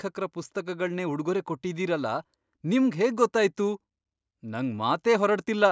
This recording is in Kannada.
ಲೇಖಕ್ರ ಪುಸ್ತಕಗಳ್ನೇ ಉಡ್ಗೊರೆ ಕೊಟ್ಟಿದೀರಲ, ನಿಮ್ಗ್ ಹೇಗ್ ಗೊತ್ತಾಯ್ತು?! ನಂಗ್ ಮಾತೇ ಹೊರಡ್ತಿಲ್ಲ!